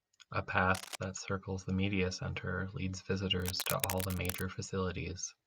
A path that circles the media center leads visitors to all the major facilities.